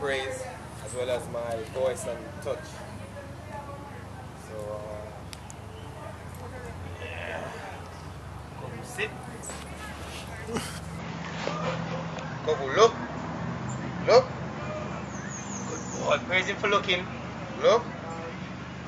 praise as well as my voice and touch. So, uh, yeah. Come sit. Come look. Look. Good boy. Praise him for looking. Look.